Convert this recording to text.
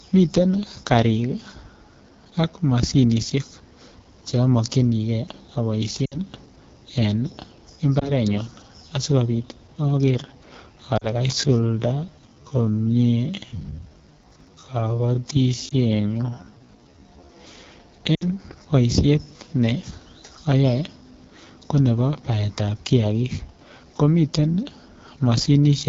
miten karik ak mashinishek cheamkokyini ge aboisien en mbarenyun asikobit akere ale kaisulda komie kabatisienyun boisiet ne ayoe ko nebo baetab kiagik komiten mashinishek